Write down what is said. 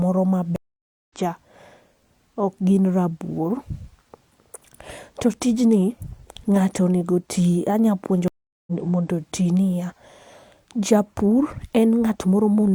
moro ma cha ok gin rabuor. To tijni ng'ato onego oti anya puonjo mondo oti ni ya japur en ng'at moro ma